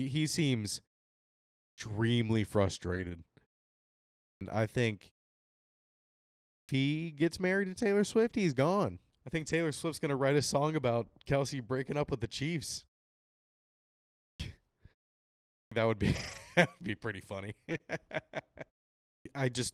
he seems extremely frustrated. I think he gets married to Taylor Swift, he's gone. I think Taylor Swift's going to write a song about Kelce breaking up with the Chiefs. that would be that would be pretty funny. I just